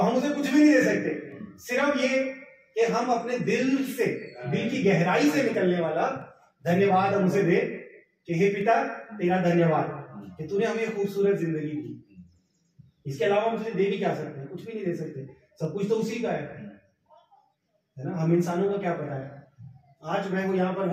हम उसे कुछ भी नहीं दे सकते सिर्फ ये कि हम अपने दिल से दिल की गहराई से निकलने वाला धन्यवाद हम उसे दे कि हे पिता तेरा धन्यवाद कि तूने हमें खूबसूरत जिंदगी दी इसके अलावा हम तुझे दे भी क्या सकते हैं कुछ भी नहीं दे सकते सब कुछ तो उसी का है है ना हम इंसानों का क्या पता है आज मैं वो यहाँ पर